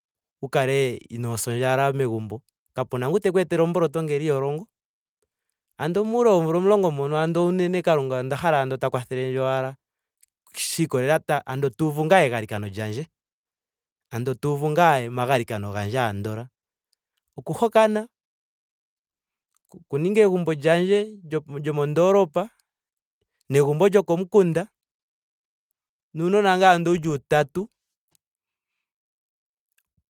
wu kale inoo sa ondjala megumbo. kapena ngu teku etele omboloto ngele iho longo. Ando muule moomvula omulongo mono andola unene kalunga onda hala andola ta kwathelendje owala shiikolelela ta. andola tuuvu ngaa egalikano lyandje. ando tuuvu ngaa omagalikano gandje andola. oku hokana. oku ninga egumbo lyandje lyoko lyomondoolopa. negumbo lyokomukunda. nuunonga ngaa andola wuli utatu.